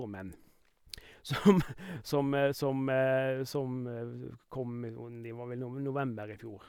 stormen som som som som kom i sånn det var vel nove november i fjor.